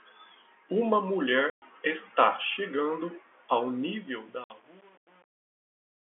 Uma mulher está chegando ao nível da rua do metrô.